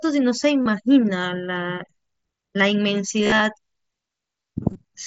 y no se imagina la, la inmensidad